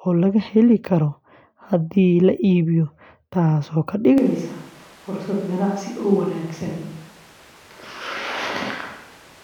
oo laga heli karo haddii la iibiyo, taasoo ka dhigaysa fursad ganacsi oo wanaagsan.